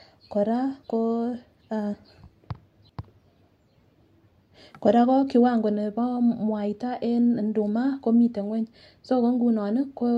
Koraa ko kiwango nebo mwaitab en nduma komiten ng'wony ko nguno ko